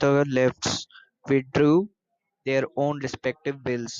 The Left withdrew their own respective bills.